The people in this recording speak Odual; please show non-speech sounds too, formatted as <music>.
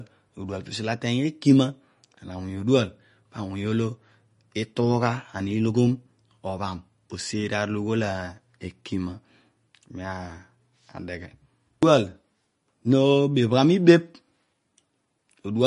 odual peesi olo akny okimia olo awung odval pa awuny itungha and olo it iloghom moibham ọseri aor olo ughol ek ma posibi adeoghro <unintelligible> dunl no behh ghe mi behh, odini